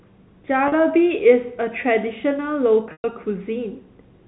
jalebi is a traditional local cuisine